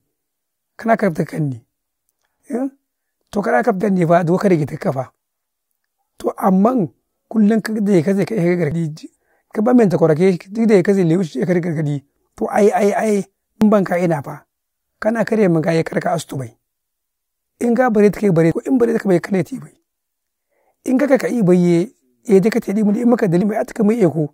ka ya ka ნa ɗ kanni toh kaya ნen ni, di kau ka dage ku yan nika faa, toh amman kullum kada re ka zeka gar di ji di cima men tau kwarau eh, ki dagi lewi ci ki a kasi garga ɗi, aye aye men mendi ka ina fa, kana kare man ga yee, kar ka as tu bay, in gaa bare tu kayee, bare kau, in gaa bare bare tu ka yee bay, ka as tu bay, in di kau ka kaii, bay yee, eh ti kate ɗi mu ne, im muka dali ma 'yatu kau,